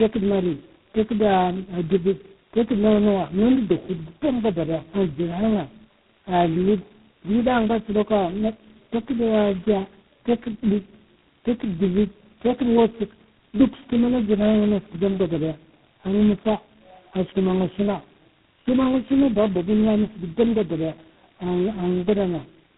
kid mari, ta kid dvid tè kid nawa nawa nga ndda hud kilik gaba daya a jina ha nga a zlwèd, zlwèd ngas dakwa tè kiɓa zlè. tè kiɓ auk, tè dvid, tè kiɓ watsak, duk skwi mana jina ha nga nas gudam gaba daya ang mafa a skwi man nga sun gabadaya. skwi man nga sun a ba babb nga nas gudam gabadaya ah a nga gada nga.